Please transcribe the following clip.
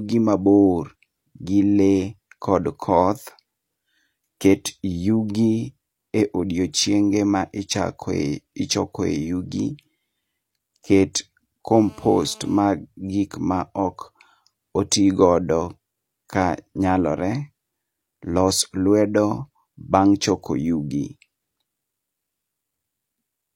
yugi maber gi lee kod koth, ket yugi e odiochienge ma ichokoe yugi, ket compost ma gik maok otigodo kanyalore, los lwedo bang' choko yugi.